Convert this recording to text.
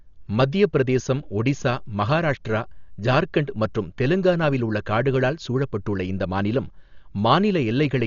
மத்தியப் பிரதேசம், ஒடிசா, மகாராஷ்டிரா, ஜார்க்கண்ட் மற்றும் தெலுங்கானாவில் உள்ள காடுகளால் சூழப்பட்டுள்ள இந்த மாநிலம், மாநில எல்லைகளைக்